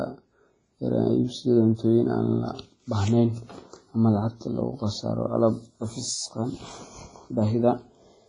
yareeyaan iibsashada cuntooyin aan loo baahnayn ama lacagta lagu khasaaro alaab dhaafsiisan baahida.